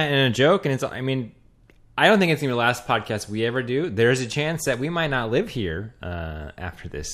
in a joke, and it's. I mean, I don't think it's gonna be the last podcast we ever do. There's a chance that we might not live here uh, after this